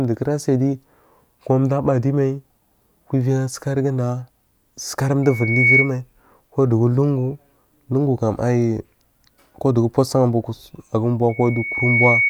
duwu kurasi adiyi ku duwo abu adiyi mai ku uviyi asukariguda sukari duwo uviri luvi rimai owu dugu uzuwo lungu lungukam ayi kowu dugu pusuwa ubowokuso a ga ubowoku a dowa kura abua